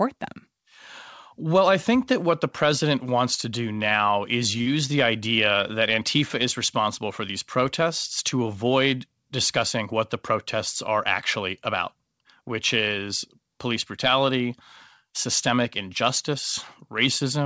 them? Well, I think that what the president wants to do now is use the idea that Antifa is responsible for these protests to avoid discussing what the protests are actually about, which is police brutality, systemic injustice, racism.